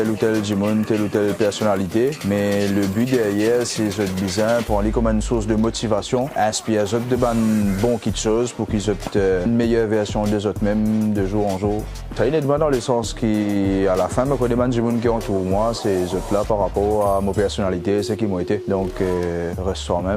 ou tel monde telle ou telle personnalité. Mais le but derrière, c'est de bizarre pour aller comme une source de motivation, inspirer les autres de ben, bon de choses, pour qu'ils aient euh, une meilleure version des autres, même de jour en jour. Ça aide moi dans le sens qui, à la fin, me connais des monde qui de moi, c'est autres-là par rapport à ma personnalité, ce qui m'ont été. Donc, euh, reste soi-même,